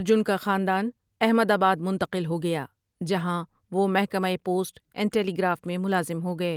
ارجن کا خاندان احمد آباد منتقل ہو گیا جہاں وہ محکمہ پوسٹ اینڈ ٹییگراف میں ملازم ہو گئے ۔